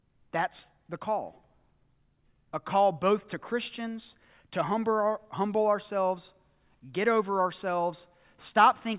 That's the call. A call both to Christians to humble, humble ourselves, get over ourselves, stop thinking